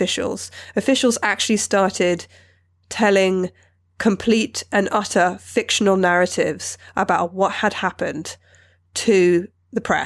officials. Officials actually started telling complete and utter fictional narratives about what had happened to the